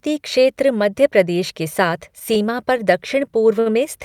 क्षेत्र मध्य प्रदेश के साथ सीमा पर दक्षिण पूर्व में